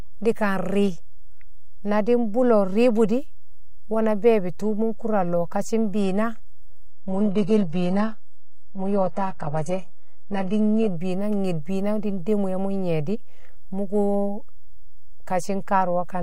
di̱ kanri̱i̱ na di̱ bṵlo̱ ri̱i̱bṵ nwe̱ na be̱e̱tṵṵ mṵ kṵr a lo̱o̱ ka shi̱ nbi̱i̱na mu ndekel bi̱i̱na mṵ yo̱o̱ya kaba she̱ nadi̱n nye̱d bi̱i̱na nye̱d bi̱i̱na nde mwi̱ye̱ mṵ nyi̱ye̱ di̱ mṵ kuwo ka shi̱ nkaaruwa ka